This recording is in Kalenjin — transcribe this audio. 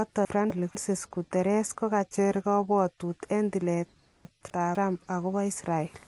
catholic Francis , Guterres kokacher kabwatuut en tileetab Trump akoboo Israel